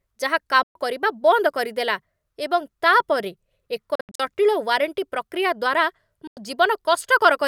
ଯାହା କାମ କରିବା ବନ୍ଦ କରିଦେଲା, ଏବଂ ତା'ପରେ ଏକ ଜଟିଳ ୱାରେଣ୍ଟି ପ୍ରକ୍ରିୟା ଦ୍ୱାରା ଜୀବନ କଷ୍ଟକର